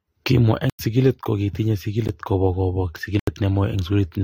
Kimwa en sigilet ko ketinye sigilet kobo kobo sigilet nemoi en sugul